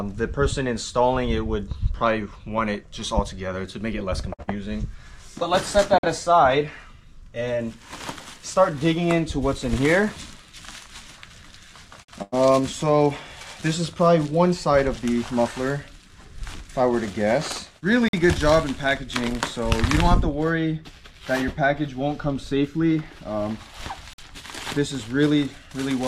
the person installing it would probably want it just all together to make it less confusing. But let's set that aside and start digging into what's in here. Um, so this is probably one side of the muffler, if I were to guess. Really good job in packaging, so you don't have to worry that your package won't come safely. Um, this is really, really well